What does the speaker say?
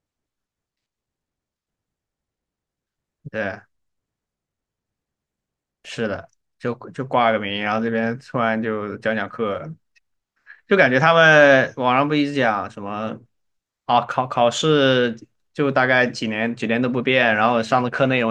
对，是的，就就挂个名，然后这边突然就讲讲课，就感觉他们网上不一直讲什么啊，考考试就大概几年几年都不变，然后上的课内容